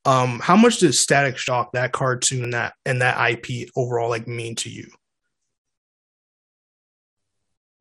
Um, how much does Static Shock, that cartoon, and that and that IP overall like mean to you?